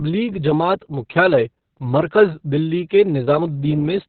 तब्लीग जमात मुख्यालय मरकज़ दिल्ली के निज़ामुद्दीन में